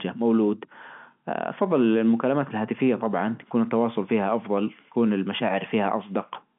مولود أفظل المكالمات الهاتفية طبعا يكون التواصل فيها أفضل يكون المشاعر فيها أصدق.